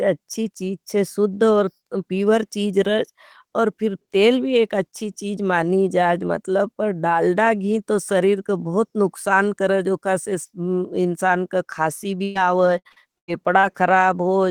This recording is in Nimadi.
अच्छी चीज चे, सुद्ध और पीवर चीज रज। और फिर तेल भी एक अच्छी चीज मानी जाज मतलब। पर डाल्डा घी तो सरीर के बहुत नुक्षान करें। जो कासे इंसान के खासी भी आओ, फेपडा खराब हो।